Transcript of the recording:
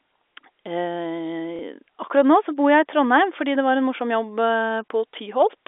Akkurat nå så bor jeg i Trondheim fordi det var en morsom jobb på Tyholt.